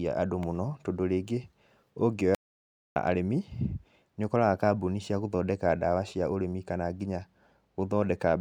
andũ mũno tondũ rĩngĩ ũngĩoya arĩmi , nĩ ũkoraga kambũni cia gũthondeka ndawa cia ũrĩmi kana nginya gũthondeka